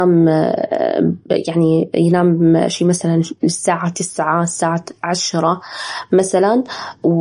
ينام، يعني ينام شي مثلاً الساعة تسعة الساعة عشرة مثلاً ،